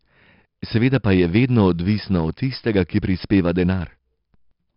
Seveda pa je vedno odvisno od tistega, ki prispeva denar.